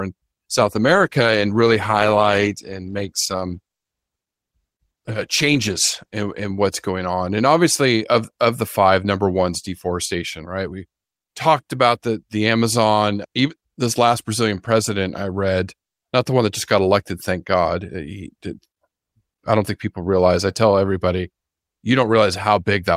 in South America and really highlight and make some uh, changes in, in, what's going on. And obviously, of of the five, number one's deforestation. Right? We talked about the the Amazon. Even this last Brazilian president, I read, not the one that just got elected. Thank God. Uh, he did. I don't think people realize. I tell everybody, you don't realize how big that